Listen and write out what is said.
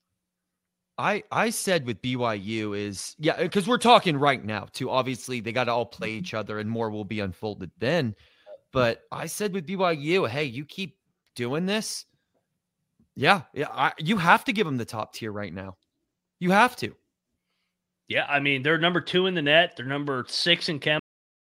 I I said with BYU is yeah because we're talking right now too. Obviously, they got to all play each other, and more will be unfolded then. But I said with BYU, hey, you keep doing this, yeah, yeah, I, you have to give them the top tier right now. You have to. Yeah, I mean they're number two in the net. They're number six in KenPom.